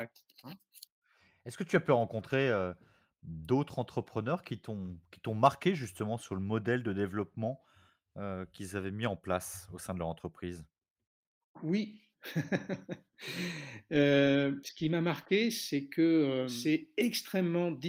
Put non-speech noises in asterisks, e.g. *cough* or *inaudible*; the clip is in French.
Hein. Est-ce que tu as pu rencontrer euh, d'autres entrepreneurs qui t'ont marqué justement sur le modèle de développement euh, qu'ils avaient mis en place au sein de leur entreprise Oui. *laughs* Euh, ce qui m'a marqué, c'est que c'est extrêmement